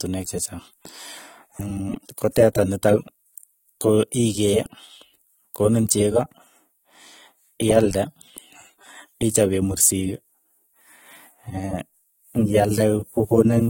oratinwek chechaang. mm ko teta nitok ko ikee, koniin cheko, iyalde, ichape mursik, ngialde kokoniin